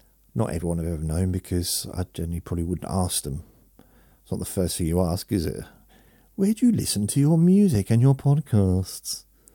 Not everyone I've ever known because I generally probably wouldn't ask them. It's not the first thing you ask, is it? Where do you listen to your music and your podcasts?